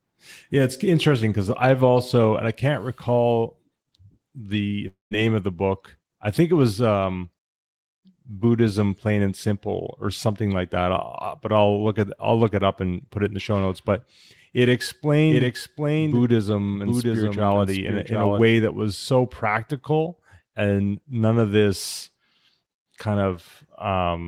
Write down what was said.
Yeah, it's interesting because I've also, and I can't recall the name of the book. I think it was um, Buddhism Plain and Simple or something like that. I'll, uh, but I'll look at I'll look it up and put it in the show notes. But it explained Buddhism and spirituality in a, in a way that was so practical and none of this kind of um,